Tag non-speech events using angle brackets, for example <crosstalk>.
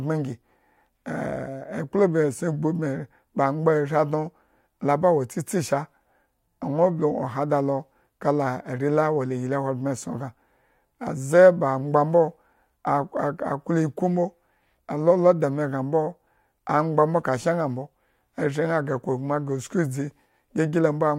ngi <hesitation> ekpla ba esson gbubmi ba angba shri dno la ba wo tsitsi sah, anwo ohada lokala are la wola iyli ahogbren esson bma. A ze ba angba mbo aklo iku mbo lolodama ñaa mbo. Ashri ñaa gre akuugmu, usku edzi gigi lo ambo